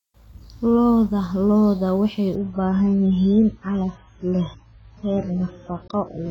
Lo'da lo'da waxay u baahan yihiin calaf leh heer nafaqo